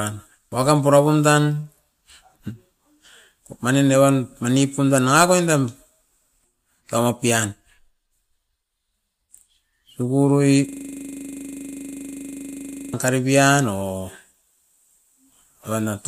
Wakam pura pun dan, kop manin deuwan manip pundan nanga oindan tama pian. Eworoit karipian o, oiran na